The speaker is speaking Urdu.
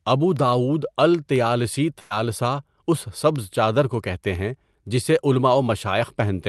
ابوداؤد الطیالسی طیالسہ اس سبز چادر کو کہتے ہیں جسے علما و مشائخ پہنتے